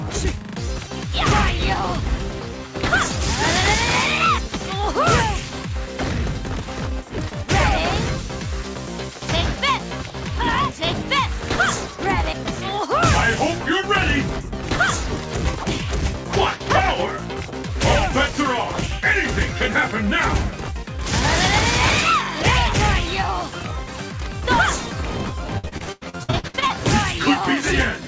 for now! Could be the end!